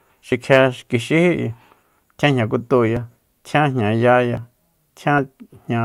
xi kjia kixíji tjian jña kutúuya tjian jñayáya tjian jña